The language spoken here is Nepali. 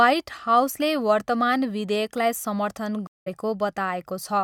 ह्वाइट हाउसले वर्तमान विधेयकलाई समर्थन गरेको बताएको छ।